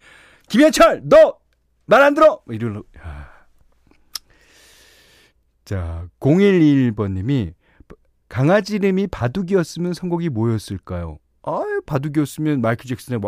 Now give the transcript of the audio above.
김현철 너 말 안 들어 뭐 이러려 자 011번님이 강아지 이름이 바둑이었으면 선곡이 뭐였을까요? 아, 바둑이었으면 마이클 잭슨의